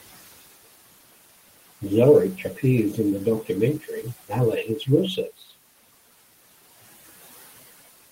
Zoritch appears in the documentary "Ballets Russes".